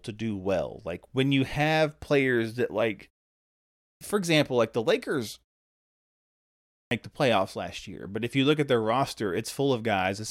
to do well. Like when you have players that like, for example, like the Lakers make the playoffs last year. But if you look at their roster, it's full of guys